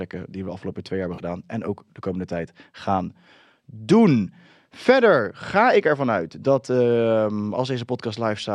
gesprekken die we afgelopen twee jaar hebben gedaan en ook de komende tijd gaan doen. Verder ga ik ervan uit dat ehm, als deze podcast live